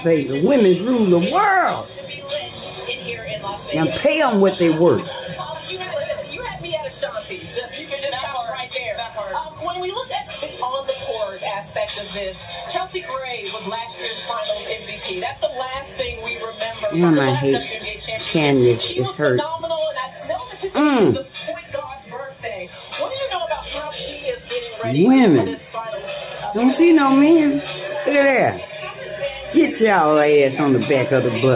baby. Women's rule the world. Now pay them what they worth. You had me at right there. Um, when we look at the on the court aspect of this, Chelsea Gray was last year's finals MVP. That's the last thing we remember. You mm, the I hate championship. She was her. phenomenal, and I know that today mm. is the point guard's birthday. What do you know about how she is getting ready Women. for this final? Don't see no men. Look at that. Get y'all ass on the back of the bus.